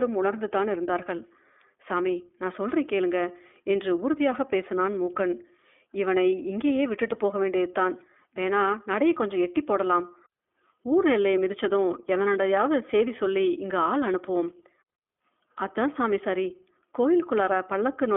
உணர்ந்துதான் இருந்தார்கள் சாமி நான் சொல்கிறேன் கேளுங்க என்று உறுதியாக பேசினான் மூக்கன் இவனை இங்கேயே விட்டுட்டு போக வேண்டியதுதான் வேணா நடையை கொஞ்சம் எட்டி போடலாம் ஊர் எல்லையை மிதித்ததும் எவனடையாவது செய்தி சொல்லி இங்கே ஆள் அனுப்புவோம் அதான் சாமி சாரி கோயிலுக்குள்ளார பல்லக்கு